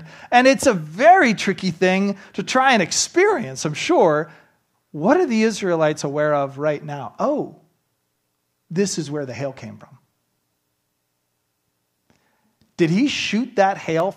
And it's a very tricky thing to try and experience, I'm sure. What are the Israelites aware of right now? Oh, this is where the hail came from. Did he shoot that hail